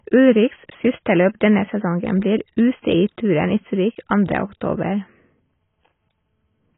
Ullrichs siste løp denne sesongen blir UCI-touren i Zürich 2. oktober.